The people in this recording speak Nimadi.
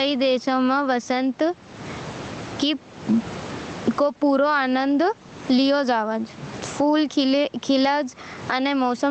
कई देशों में वसंत रो पूरा आनंद लियावै जावे, फूल खिलै अने मौसम